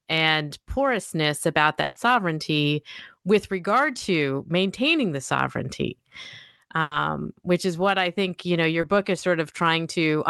and porousness about that sovereignty with regard to maintaining the sovereignty um, which is what I think you know your book is sort of trying to